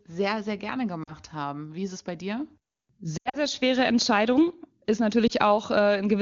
sehr, sehr gerne gemacht haben. Wie ist es bei dir? Sehr, sehr schwere Entscheidung ist natürlich auch äh, in